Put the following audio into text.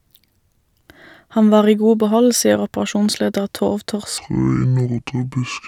Han var i god behold, sier operasjonsleder Thov Thorsrud i Nordre